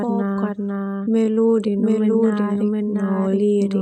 pop karna melodi na menarik no lirik.